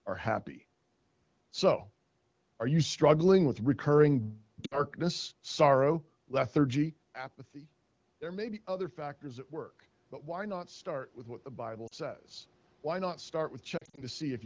are happy. So, are you struggling with recurring darkness, sorrow, lethargy, apathy? There may be other factors at work, but why not start with what the Bible says? Why not start with checking to see if